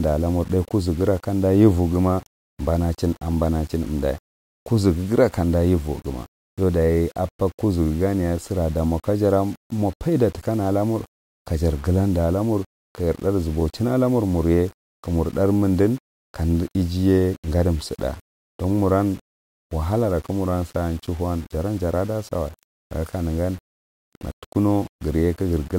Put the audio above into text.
ala mur, kuzuk gira ka ɗa yevo ghuwma bachin a banachin umda kuzuk gira kanda yevo ghuwma yau ɗege abba kuzuk gan yage sira ɗa mo ka jara mo faida tikan a la mur ka jar galan ɗa la mur ka jaar zubochn a la mur, marge ka mur that mindin ka di ijiye ka da gadi suɗɗa, don muran wahalara ka mur sa a ko chauhun jaran, jara ɗa sawa ɗeye ka negan mar tikunou girye ka gir